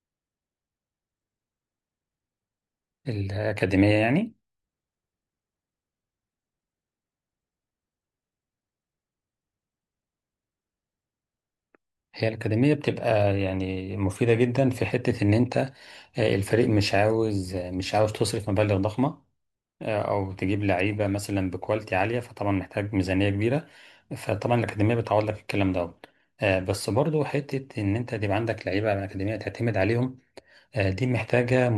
الأكاديمية يعني هي الأكاديمية بتبقى يعني مفيدة جدا في حتة إن أنت آه، الفريق مش عاوز آه، مش عاوز تصرف مبالغ ضخمة آه، أو تجيب لعيبة مثلا بكواليتي عالية فطبعا محتاج ميزانية كبيرة فطبعا الأكاديمية بتعوض لك الكلام ده آه، بس برضو حتة إن أنت تبقى عندك لعيبة على الأكاديمية تعتمد عليهم آه، دي محتاجة